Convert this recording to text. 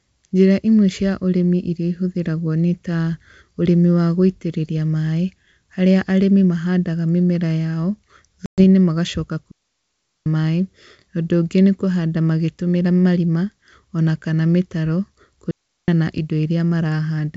‎Njĩra imwe cia ũrĩmi iria ihũthĩragwo nĩ ta, ũrĩmi wa gũitĩrĩria maĩ, haria arĩmi mahandaga mĩmera yao, thutha-inĩ magacoka maĩ, ũndũ ũngĩ nĩ kũhanda magĩtũmĩra marima, ona kana mĩtaro kũringana na indo iria marahanda